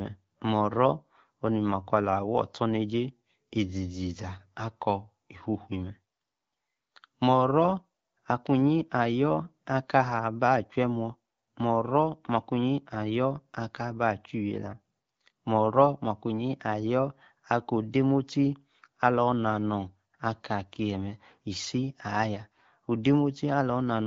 moro̊. ni-makwaa owaa-ostornejie. kaa zi-zi-zaa. akor. moro makwíyín. ayor. aka. haa gbah. aa-chemum. moro-makwíyin. ayor aka-aba. chu-wilaa. moro makwíym. ayor. aka-odemoshte. alor na-nor. aki-mee. izi-aklan̄e